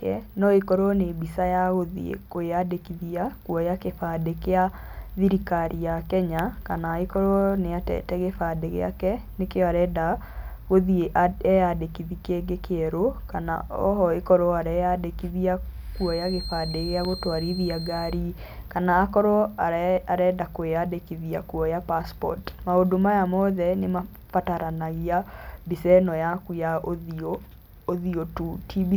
No ĩkorwo nĩ mbica ya gũthiĩ kũĩandĩkithia kuoya kĩbandĩ kĩa thirikari ya Kenya kana agĩkorwo nĩ aatete gĩbandĩ gĩake nĩkĩo arenda gũthiĩ eyandĩkithi kĩngĩ kĩerũ kana oho, agĩkorwo areĩandĩkithia kuoya gĩbandĩ kĩa gũtwarithia ngari, kana akorwo arenda kũĩandĩkithia kuoya passport. Maũndũ maya mothe nĩ mabataragia mbica ĩno yaku ya ũthiũ, ũthiũ tu, ti